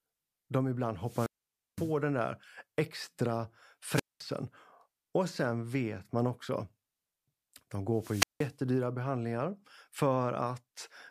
de ibland den där extra fräsen. Och sen vet man också de går jättedyra behandlingar för att